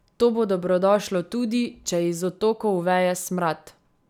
To bo dobrodošlo tudi, če iz odtokov veje smrad.